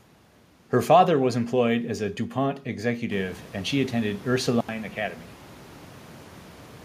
Her father was employed as a DuPont executive and she attended Ursuline Academy.